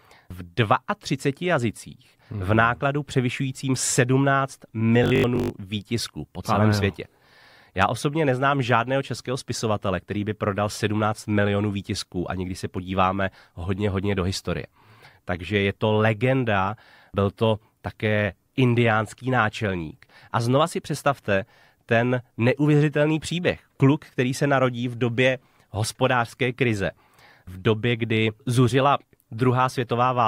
v 32 jazycích hmm. v mhm. nákladu převyšujícím 17 milionů výtisků po celém světě. Já osobně neznám žádného českého spisovatele, který by prodal 17 milionů výtisků a někdy se podíváme hodně, hodně do historie. Takže je to legenda, byl to také indiánský náčelník. A znova si představte ten neuvěřitelný příběh. Kluk, který se narodí v době hospodářské krize, v době, kdy zuřila druhá světová